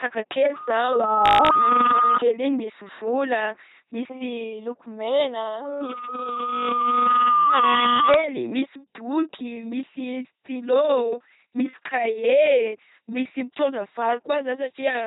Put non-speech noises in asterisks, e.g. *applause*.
sac kely zaho, agnatin'ny sac kely iny misy vola, misy lokomena, misy *hesitation* fitaratra kely, misy boky, misy stylo, misy kahie, misy mitondra vary koa zaho satria any